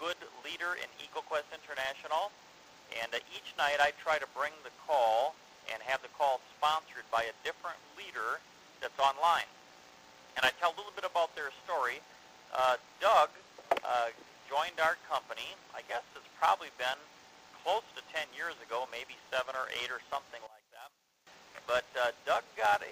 good leader in EcoQuest International, and uh, each night I try to bring the call and have the call sponsored by a different leader that's online. And I tell a little bit about their story. Uh, Doug uh, joined our company, I guess it's probably been close to 10 years ago, maybe 7 or 8 or something like that. But uh, Doug got